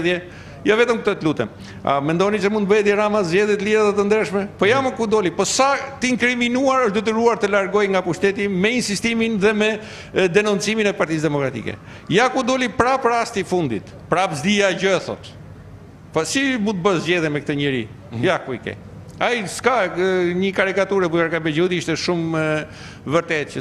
zgjedhje Ja jo, vetëm këtë të lutem. A mendoni që mund bëhet Rama zgjedhje të lira të ndershme? Po ja më ku doli. Po sa të inkriminuar është detyruar të largoj nga pushteti me insistimin dhe me denoncimin e Partisë Demokratike. Ja ku doli prap rast i fundit. Prap zdia gjë thot. Po si mund të bësh zgjedhje me këtë njerëz? Mhm. Ja ku i ke? Ai ska një karikaturë po ka ishte shumë vërtet.